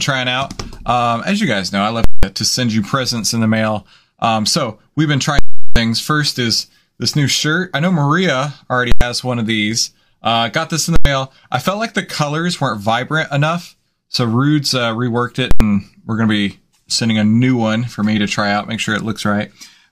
trying out. Um, as you guys know, I love to, to send you presents in the mail. Um, so we've been trying things. First is this new shirt. I know Maria already has one of these. Uh, got this in the mail. I felt like the colors weren't vibrant enough. So Rude's uh, reworked it and we're going to be sending a new one for me to try out, make sure it looks right.